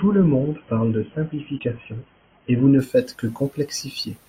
Tout le monde parle de simplification, et vous ne faites que complexifier.